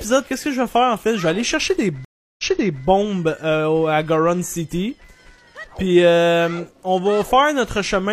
épisode, qu'est-ce que je vais faire en fait Je vais aller chercher des bombes euh, à Goron City. Puis euh, on va faire notre chemin